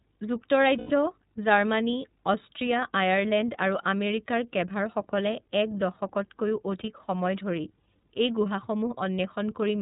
যুক্তৰাজ্য, Germany, Austria, Ireland আৰু আমেৰিকাৰ কেভাৰসকলে এক দশকতকৈও অধিক সময় ধৰি এই গুহাসমূহ অন্বেষণ কৰি